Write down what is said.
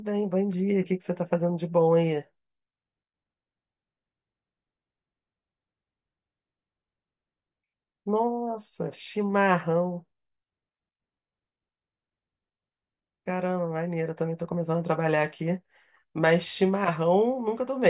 bem? Bom dia. O que que você tá fazendo de bom aí? Nossa, chimarrão. Caramba, maneiro. Eu também tô começando a trabalhar aqui, mas chimarrão nunca tomei.